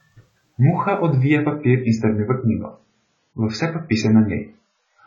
Muha odvije papir in strmi v knjigo, v vse podpise na njej.